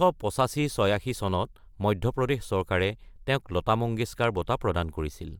১৯৮৫–৮৬ চনত মধ্যপ্ৰদেশ চৰকাৰে তেওঁক লতা মংগেশকাৰ বঁটা প্ৰদান কৰিছিল।